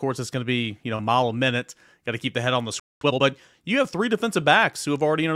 course, it's going to be you know a mile a minute. Got to keep the head on the swivel. But you have three defensive backs who have already entered